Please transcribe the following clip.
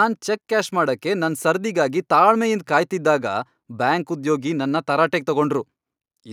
ನಾನ್ cheque cash ಮಾಡಕ್ಕೆ ನನ್ ಸರ್ದಿಗಾಗಿ ತಾಳ್ಮೆಯಿಂದ್ ಕಾಯ್ತಿದ್ದಾಗ ಬ್ಯಾಂಕ್ ಉದ್ಯೋಗಿ ನನ್ನ ತರಾಟೆಗೆ ತಗೊಂಡ್ರು